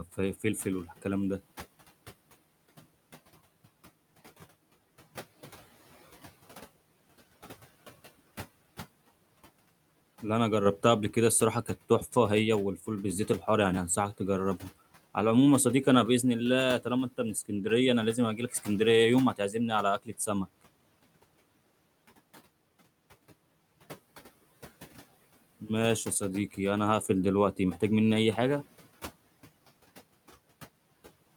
وفلفل والكلام ده اللي أنا جربتها قبل كده الصراحة كانت تحفة هي والفول بالزيت الحار يعني أنصحك تجربهم على العموم يا صديقي أنا بإذن الله طالما أنت من اسكندرية أنا لازم أجيلك اسكندرية يوم هتعزمني على أكلة سمك ماشي يا صديقي أنا هقفل دلوقتي محتاج مني أي حاجة